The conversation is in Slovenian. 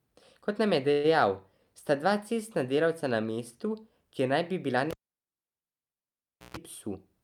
Kot nam je dejal, sta dva cestna delavca na mestu, kjer naj bi bila psu.